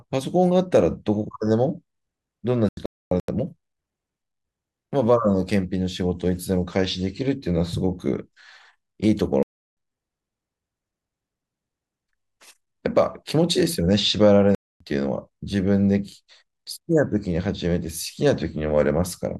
パソコンがあったらどこからでも、どんなでも、まあ、バナナの検品の仕事をいつでも開始できるっていうのはすごくいいとこやっぱ気持ちですよね、縛られていうのは。自分でき好きな時に始めて、好きな時に終われますから。